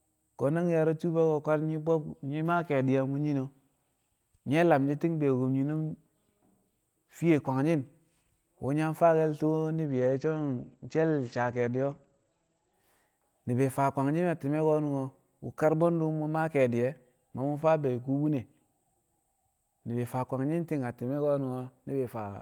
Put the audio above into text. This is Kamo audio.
Ko̱ nang yaara shuuba ko̱ kwad nyi̱ maa ke̱e̱di̱ a mu̱n shi̱no̱ nyi̱ we̱ lamshi̱ ti̱ng be̱ wum nyinum fiye kwangshi̱n wu̱ nyi̱ yang faake̱l tu̱u̱ ni̱bi̱ nye̱shi̱ so̱ she̱l saa ke̱e̱di̱ o̱, ni̱bi̱ faa kwangshi̱n a ti̱me̱ ko̱nu̱n kar bwe̱ndo̱ mu̱ maa ke̱e̱di̱ e̱ maam mu̱ faa kubine ni̱bi̱ faa kwangshi̱n a ti̱me̱ ko̱nu̱n ni̱bi̱ faa